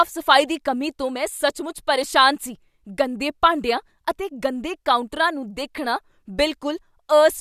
ਸਫ਼ਾਈ ਦੀ ਕਮੀ ਤੋਂ ਮੈਂ ਸੱਚਮੁੱਚ ਪਰੇਸ਼ਾਨ ਸੀ ਗੰਦੇ ਭਾਡਿਆਂ ਅਤੇ ਗੰਦੇ ਕਾਊਂਟਰਾਂ ਨੂੰ ਦੇਖਣਾ ਬਿਲਕੁਲ